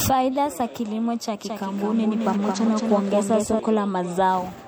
Faida za kilimo cha kikaboni ni pamoja na kuongeza soko la mazao.